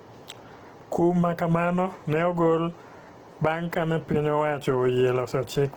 Kum makamano ne ogol banf kane piny owacho oyie loso chik